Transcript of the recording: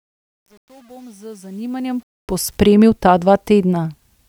Zato bom z zanimanjem pospremil ta dva tedna.